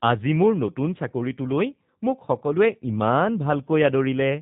আজি মোৰ নতুন চাকৰিটোলৈ মোক সকলোৱে ইমান ভালকৈ আদৰিলে